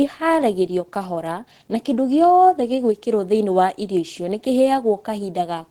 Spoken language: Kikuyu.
iharagĩrio kahora, na kĩndu gĩothe gĩgwĩkirwo thĩiniĩ wa irio icio nĩ kĩheagwo kahinda ga